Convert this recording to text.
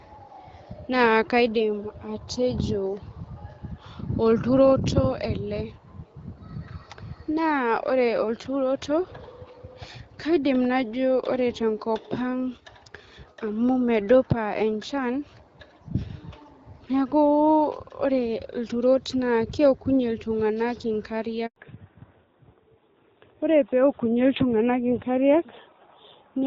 na kaidim atejo olturoto ele na ore olturoto kaidim najo ore tenkop aang amu medupa enchan neaku ore lturot na keokunye ltunganak nkariak ore peokunye ltunganak nkariak